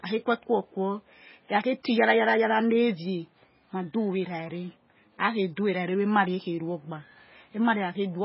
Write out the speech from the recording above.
kha khei quekere o kuwor he̱ kha khei ti ja ra ya ra ne̱ vie du we rare akhe dọ erare emare ekheru ogba emare ekhakhe ru